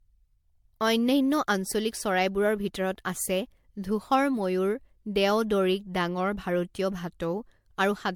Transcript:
অন্যান্য আঞ্চলিক চৰাইবোৰৰ ভিতৰত আছে ধূসৰ ময়ূৰ দেও ডঁৰিক ডাঙৰ ভাৰতীয় ভাটৌ আৰু